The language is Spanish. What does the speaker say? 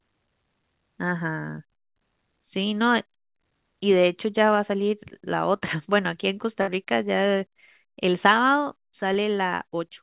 Ajá. Sí, no, y de hecho ya va a salir la otra. Bueno, aquí en Costa Rica ya el sábado sale la ocho